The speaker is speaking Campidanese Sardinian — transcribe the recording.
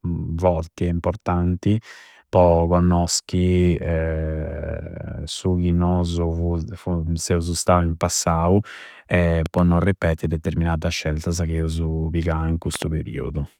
forti e importanti po connoschi su chi nosu fu, fu, seusu stau in passau e po no arrippetti determinata sceltasa chi eusu pigau in custu periudu.